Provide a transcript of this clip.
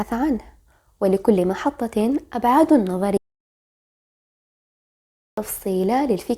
عنه ولكل محطة أبعاد نظرية تفصيلة للفكر